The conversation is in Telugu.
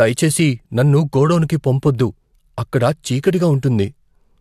దయచేసి నన్ను గోడౌన్కు పంపొద్దు. అక్కడ చీకటిగా ఉంటుంది.